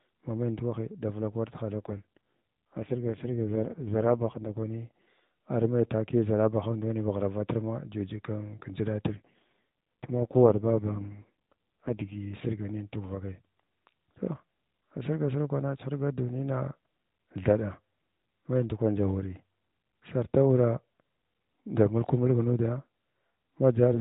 ma mai ndukwahi da vulak war tihala kwan asurga sirga zarabagh ndakwani armai taki zaabar hamd wani ba ghiravatrm jujig kindʒiɗatr tuma kuwar ɓaba ba adigi sirga nin tukva kai toh nssirga sirg kwana sirga duniyna thaɗaa mai ndukwa alʒa wauri sartn wurna ndʒa mulkn mulg nuuka ma dʒighar